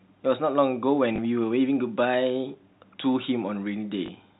it was not long ago when we were waving goodbye to him on rainy day